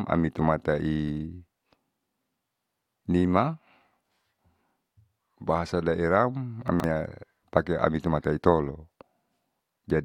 itumatai nima bahasa daeraham amia paki umatanitolo. Jadi